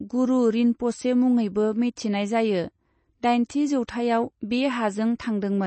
गुरु रिनपछे मुङैबो मिथिनाय जायो, दाइनथि जौथाइआव बे हाजों थांदोंमोन।